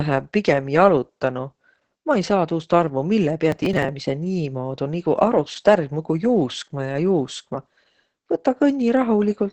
pigemb jalutanuq. Ma ei saaq tuust arvo, mille piät inemiseq niimoodu, nigu arost ärq, muudku juuskma ja juuskma. Võtaq kõnniq rahuligult